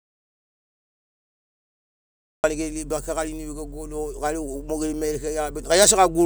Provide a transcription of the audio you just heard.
geri libai gari niu gegogoni o gari mogeri maigeri gegabini gai asi gagurugani